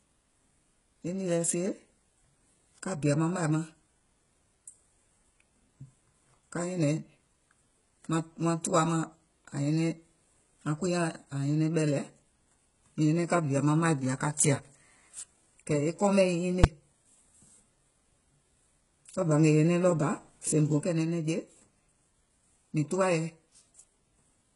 e nììɛ sie, ka bìà maŋ màì maŋ ka nyɛ̀nɛ̀ŋ maŋ tùwa màŋ aŋ kui nyàŋ àŋ nyɛnɛŋ ɓɛ̀ lɛ, mìŋ nyɛnɛŋ ka bìà maŋ maì bìa ka tìà, kɛ̀ e kɔɔ mɛ̀ nyiinè, ɗɔɔ bà ngèè è nyɛnɛŋ ɗɔɔ bà sèèìm go kɛ̀ɛ̀nɛ̀ŋ nɛ̀ŋje, mìŋ tuwà yɛi,